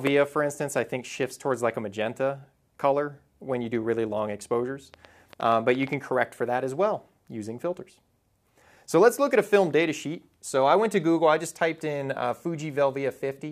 Velvia, for instance, I think shifts towards like a magenta color when you do really long exposures. Uh, but you can correct for that as well using filters. So let's look at a film datasheet. So I went to Google, I just typed in uh, Fuji Velvia 50